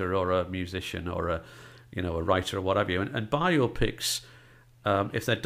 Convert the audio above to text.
or a musician or a you know, a writer or whatever you. And, and biopics, um, if they're